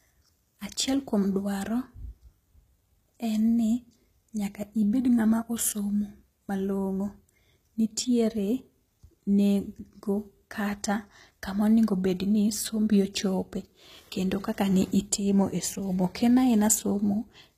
Achiel kuom dwaro en ni nyaka ibed ng'ama osomo malong'o. Nitiere nengo kata kama onego bedni sombi ochope kendo kaka ni itimo e somo ok en aena somo